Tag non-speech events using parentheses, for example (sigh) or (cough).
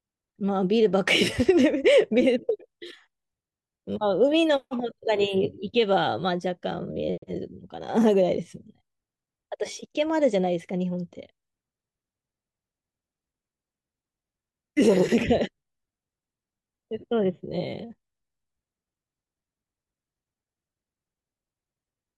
まあ、ビルばっかりですね (laughs) ビル、まあ、海の方とかに行けば、まあ、若干見えるのかな、ぐらいですね。あと、湿気もあるじゃないですか、日本って。(laughs) そうですね。